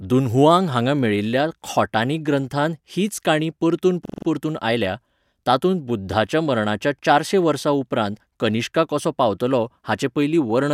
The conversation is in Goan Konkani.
दुनहुआंग हांगा मेळिल्ल्या खोटानी ग्रंथांत हीच काणी परतून परतून आयल्या, तातूंत बुध्दाच्या मरणाच्या चारशें वर्सां उपरांत कनिष्का कसो पावतलो हाचे पयलीं वर्णन